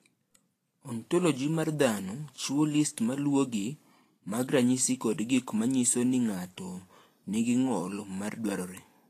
Ontoloji mar dhano chiwo list ma luwogi mag ranyisi kod gik ma nyiso ni ng’ato nigi ng’ol ma dwarore.